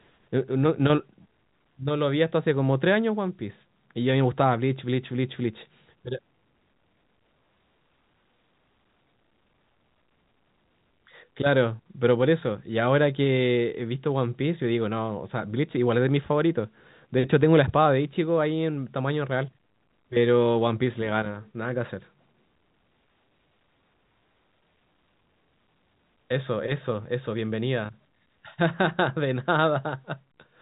Eh, No, no, no lo vi hasta hace como tres años One Piece. Y ya me gustaba Bleach, Bleach, Bleach, Bleach. Claro, pero por eso, y ahora que he visto One Piece, yo digo, no, o sea, Bleach igual es de mis favoritos. De hecho, tengo la espada de Ichigo ahí en tamaño real, pero One Piece le gana, nada que hacer. Eso, eso, eso, bienvenida. De nada.